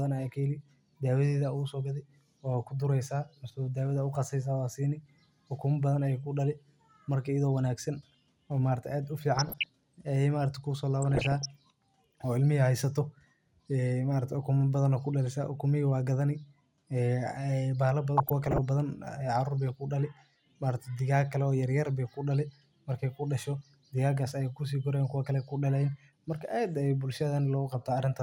iibiyo